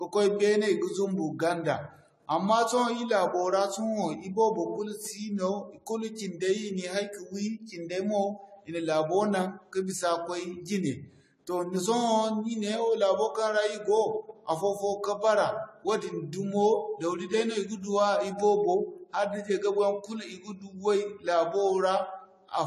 ka'koy beene i ga zumbu ganda. Amma sohõ ir laabo ra sohõ iboobo kulu si no, ikulu cinday i ni hay ka wi, cinday mo i na laabo naŋ, ka bisa ka'koy jine. Toh sohõ ni di neewo laabo kaŋ ra ir go afo-fo ka bara wadin dumo, dauri dayno i ga duwa iboobo hala da je gabuyaŋ kulu i ga duway laabo ra,